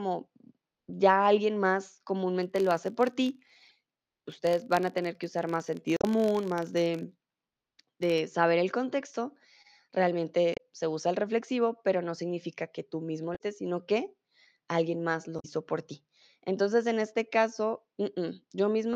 como ya alguien más comúnmente lo hace por ti, ustedes van a tener que usar más sentido común, más de, de saber el contexto Realmente se usa el reflexivo, pero no significa que tú mismo hiciste, sino que alguien más lo hizo por ti. Entonces, en este caso, mm, mm, yo misma